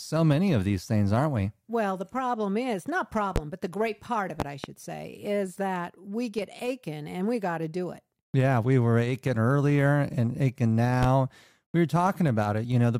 so many of these things, aren't we? Well, the problem is, not problem, but the great part of it, I should say, is that we get aching and we got to do it. Yeah, we were aching earlier and aching now. We were talking about it. You know, the